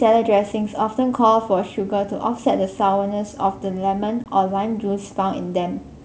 salad dressings often call for sugar to offset the sourness of the lemon or lime juice found in them